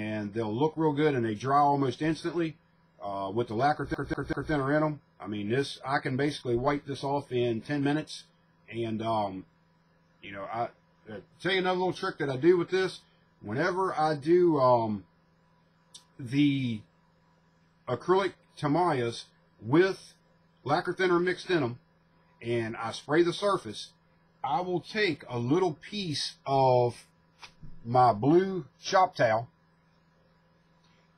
and they'll look real good, and they dry almost instantly uh, with the lacquer thinner in them. I mean, this I can basically wipe this off in 10 minutes, and um, you know, I uh, tell you another little trick that I do with this. Whenever I do um, the acrylic Tamiyas with lacquer thinner mixed in them and I spray the surface, I will take a little piece of my blue shop towel